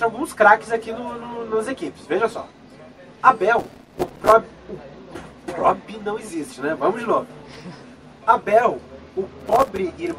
alguns craques aqui no, no, nas equipes. Veja só. Abel, o prob, o não existe, né? Vamos de novo. Abel, o pobre irmão